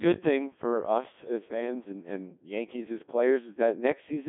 good thing for us as fans and, and Yankees as players is that next season